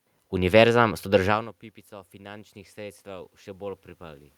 Univerzam so državno pipico finančnih sredstev še bolj priprli.